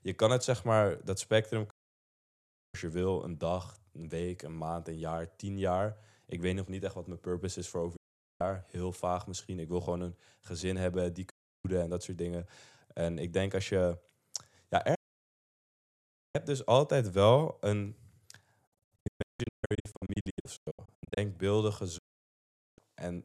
je kan het zeg maar, dat spectrum kan als je wil, een dag, een week, een maand, een jaar, tien jaar. Ik weet nog niet echt wat mijn purpose is voor over jaar. Heel vaag misschien. Ik wil gewoon een gezin hebben, die voeden en dat soort dingen. En ik denk als je. Ja, ergens heb dus altijd wel een imaginary familie of zo. Een denkbeeldige zoon En